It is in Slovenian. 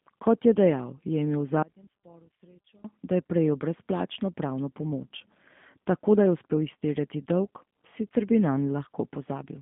Kot je dejal, je imel v zadnjem sporu srečo, da je prejel brezplačno pravno pomoč, tako da je uspel izterjati dolg, sicer bi nanj lahko pozabil.